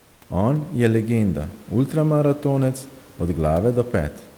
On je legenda, ultramaratonec od glave do pet.